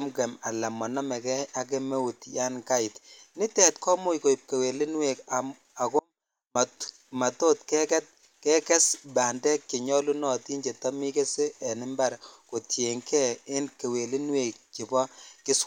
gemgem ala monomejei ak kemeu yan kaimin nitet ko imuch koib kewelinwek akomatot keges bandekm chenyolunotik chetam igese en impar ko tienkei en kewelinwek chobo